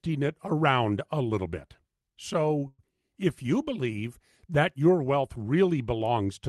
it around a little bit. So if you believe that your wealth really belongs to